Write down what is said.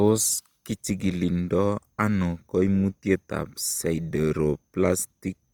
Tos kichikildo ono koimutietab sideroblastic